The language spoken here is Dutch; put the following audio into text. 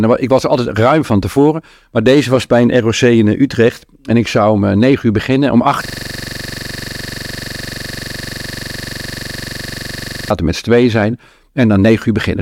dan, ik was altijd ruim van tevoren. Maar deze was bij een ROC in eh, Utrecht. En ik zou om eh, negen uur beginnen. Om acht laten met z'n tweeën zijn. En dan negen uur beginnen.